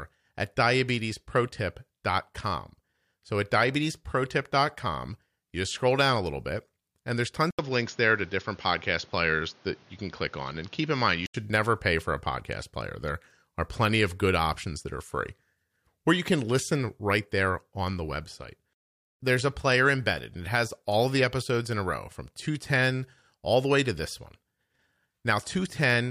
at diabetesprotip.com. So at diabetesprotip.com, you just scroll down a little bit, and there's tons of links there to different podcast players that you can click on. And keep in mind, you should never pay for a podcast player. There are plenty of good options that are free, where you can listen right there on the website there's a player embedded and it has all the episodes in a row from 210 all the way to this one. Now, 210